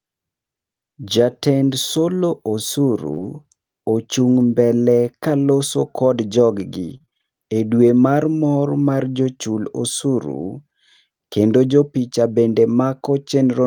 Jatend solo osuru, ochung' mbele kaloso kod jog gi edwe mar mor mar jochul osuru, kendo jopicha bende mako chenro